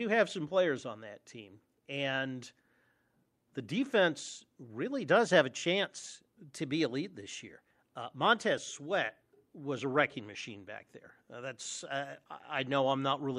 do have some players on that team. And the defense really does have a chance to be elite this year. Uh, Montez Sweat was a wrecking machine back there. Uh, that's uh, I know I'm not really